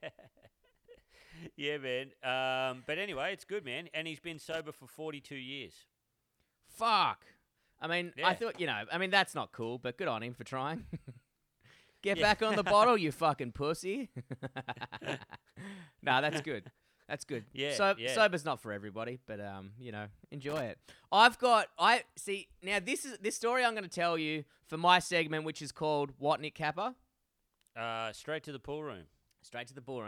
yeah, man. Um, but anyway, it's good, man. And he's been sober for 42 years. Fuck. I mean, yeah. I thought, you know, I mean, that's not cool, but good on him for trying. Get yeah. back on the bottle, you fucking pussy. no, nah, that's good. That's good. Yeah, so yeah. sober's not for everybody, but um, you know, enjoy it. I've got I see now this is this story I'm going to tell you for my segment, which is called What Nick Kappa. Uh, straight to the pool room. Straight to the ballroom.